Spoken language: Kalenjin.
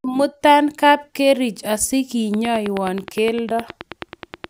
imutan kapkerich asikenyoiwon keldo